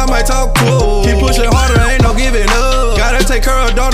I might talk cool. Keep pushing harder, ain't no giving up. Gotta take care of daughters